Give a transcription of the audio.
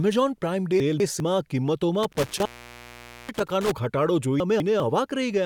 Amazon Prime Day સેલમાં કિંમતોમાં ઘટાડો જોઈને અમે અવાક રહી